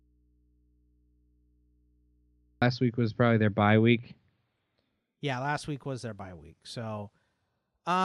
last week was probably their bye week. Yeah, last week was their bye week. So